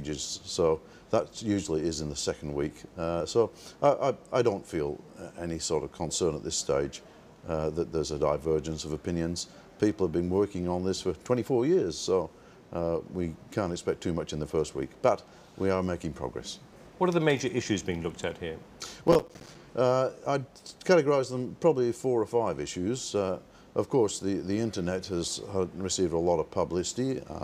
packages. So that usually is in the second week. Uh, so I, I, I, don't feel any sort of concern at this stage uh, that there's a divergence of opinions. People have been working on this for 24 years, so uh, we can't expect too much in the first week. But we are making progress. What are the major issues being looked at here? Well, uh, I'd categorise them probably four or five issues. Uh, of course, the, the internet has received a lot of publicity uh,